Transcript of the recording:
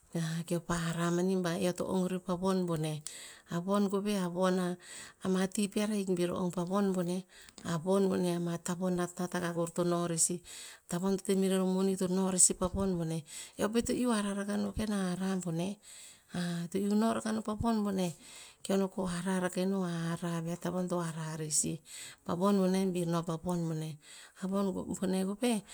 keo pa hara mani ba, eo to ong vuren pa von boneh. A von boneh ama tavon atah akakor to nor rer sih. Tavon to teh meh rer o moni to noh rer sih pa von boneh. Eo pet to iuh hara rakah no ken hara boneh. eo to iuh noh rakah no pa von boneh. Keo noh keo hara rakah ina hara veh atavon to hara reh sih pa von boneh. Bir noh pa von boneh. A von